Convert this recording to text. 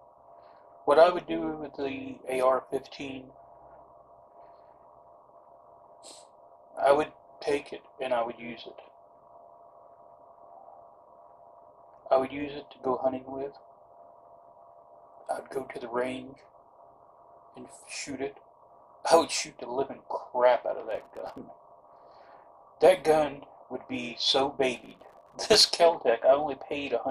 What I would do with the AR-15, I would take it and I would use it. I would use it to go hunting with. I'd go to the range and shoot it, I would shoot the living crap out of that gun. That gun would be so babied. This Keltec, I only paid